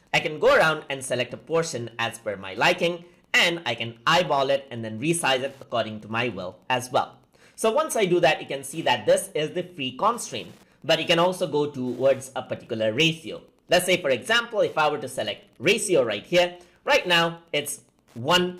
I can go around and select a portion as per my liking and I can eyeball it and then resize it according to my will as well. So once I do that, you can see that this is the free constraint, but you can also go towards a particular ratio. Let's say, for example, if I were to select ratio right here, right now it's 1